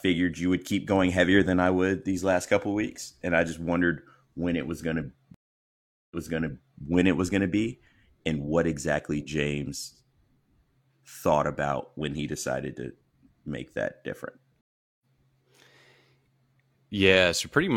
figured you would keep going heavier than I would these last couple weeks. And I just wondered when it was gonna when it was gonna be and what exactly James thought about when he decided to make that different. Yeah, so pretty